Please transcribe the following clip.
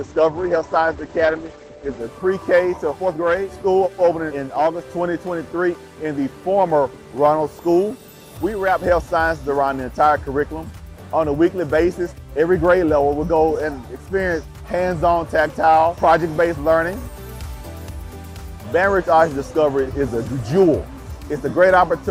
Discovery Health Science Academy is a pre-K to fourth grade school opening in August 2023 in the former Runnels School. We wrap health sciences around the entire curriculum. On a weekly basis, every grade level will go and experience hands-on tactile, project-based learning. Marriage Arts Discovery is a jewel. It's a great opportunity